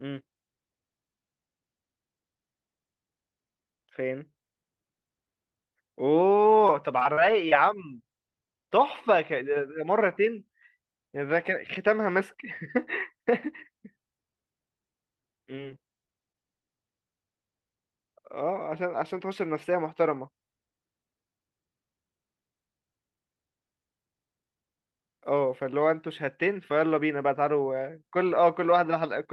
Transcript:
مم. فين اوه طب على الرايق يا عم تحفة ك- ده- ده مرتين يعني ده كان ختامها مسك مم. اه عشان عشان تخش بنفسية محترمة اه فاللي هو انتوا شهادتين فيلا بينا بقى تعالوا آه، كل اه كل واحد رحلة كل